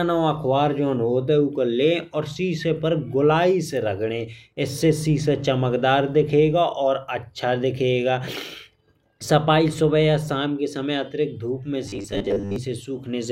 अखबार जोन होत हैं। उनको ले और शीशे पर गोलाई से रगड़े और इस से शीशा चमकदार और अच्छा दिखेगा। सफाई सुबह और शाम के अतिरिक्त धूप में शीशा जल्दी से सूखने